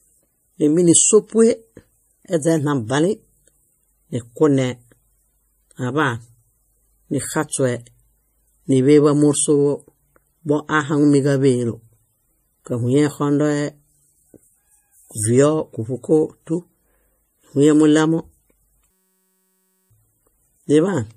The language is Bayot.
nímbenisopue eźaeɭãbalĩ, nikunee aḃaan nixaśue níḃebamorsoo boahaŋumi ġáḃeelo: káhuye exondoe, vío, kúṗuko tú, níhuye mullamo, Źiḃaan,